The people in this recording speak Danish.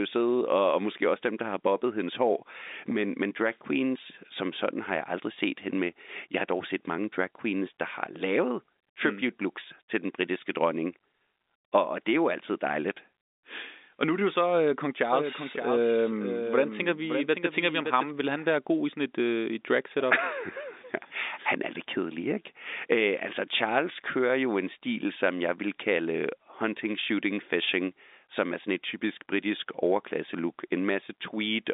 bøssede, og, og måske også dem, der har bobbet hendes hår. Men, men drag queens, som sådan, har jeg aldrig set hende med. Jeg har dog set mange drag queens, der har lavet tribute mm. looks mm. til den britiske dronning. Og, og det er jo altid dejligt. Og nu er det jo så øh, kong Charles. Øh, hvordan tænker vi, hvad, hvad tænker vi om ham? Vil han være god i sådan et, øh, et drag setup? han er lidt kedelig, ikke? Æ, øh, altså, Charles kører jo en stil, som jeg vil kalde hunting, shooting, fishing, som er sådan et typisk britisk overklasse-look. En masse tweet